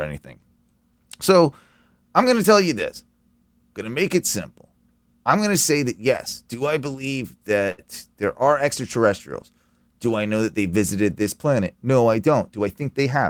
anything. So I'm going to tell you this. I'm going to make it simple. I'm going to say that yes, do I believe that there are extraterrestrials? Do I know that they visited this planet? No, I don't. Do I think they have?